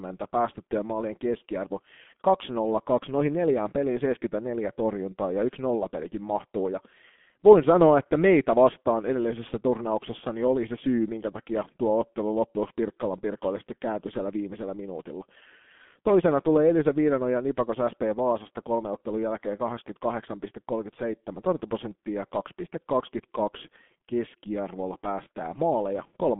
päästettyä maalien keskiarvo. 2-0-2 noihin neljään peliin 74 torjuntaa ja yksi nollapelikin mahtuu. Ja voin sanoa, että meitä vastaan edellisessä turnauksessa niin oli se syy, minkä takia tuo ottelu loppujen Pirkkalan pirkoille sitten kääntyi siellä viimeisellä minuutilla. Toisena tulee Elisa ja Nipakos SP Vaasasta kolme ottelun jälkeen 88,37 torjuntaprosenttia ja 2,22 keskiarvolla päästää maaleja. Kolmannella